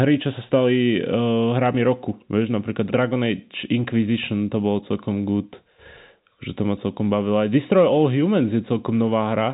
hry, čo sa stali uh, hrami roku. Vieš, napríklad Dragon Age Inquisition to bolo celkom good. Že akože to ma celkom bavilo. Aj Destroy All Humans je celkom nová hra